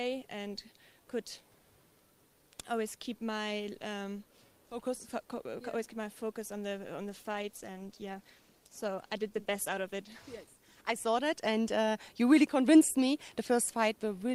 and could always keep my um, focus, always keep my focus on the on the fights, and yeah, so I did the best out of it. Yes. I saw that, and uh, you really convinced me. The first fight were really,